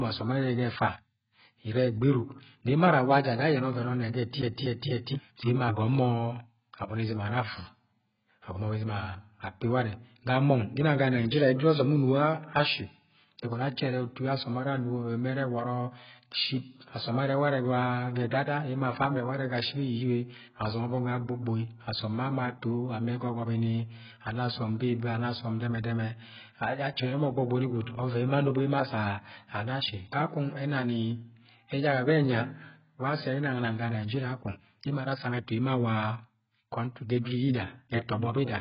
emo, asọm bẹ arre je ga efa. Ire̱ gberuk nẹ emo ara awa jẹ aye̱ne̱ ovẹn ọnnẹ ga ẹtida, sẹ emo agọmọ abọni izɨm ara afu. Agọmọ abọni izɨm akpi ware̱ Ga mọng, ginang ga Nigeria edudu yẹ ọsọm ununugo ashi. Ego̱no̱ ye̱ achẹrẹ utu yẹ aso̱m ara anugo, ọvẹvẹn bẹ ẹrẹ eworo, ship, asọm bẹ arre warẹ ga e̱dada, emo afa amẹ warẹ ga ship eyiyibẹ azọngọ ọbọk ga agbogboi, asọm be ama ato ga o̱gọbini, ana asọm bebei, ana aso̱sọm dẹmẹdẹmẹ. Awa aja achẹrẹ mọ gbọgbori gwud ọvẹvẹn yẹ emo anobo ye asana asi. Kakọng ena ni eyakẹ bẹ ẹnya bẹ assẹ inang nang ga Nigeria akọng emo ara asang ẹtu yẹ awa country ga ẹdudu yida, ga e̱to̱gbọ yida